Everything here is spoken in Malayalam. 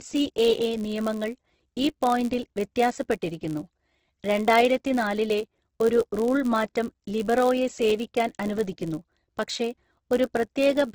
എന്‍.സി.എ.എ. നിയമങ്ങൾ ഈ പോയിന്റിൽ വ്യത്യാസപ്പെട്ടിരിക്കുന്നു; രണ്ടായിരത്തിനാലിലെ ഒരു റൂൾ മാറ്റം ലിബറോയെ സേവിക്കാൻ അനുവദിക്കുന്നു, പക്ഷേ ഒരു പ്രത്യേക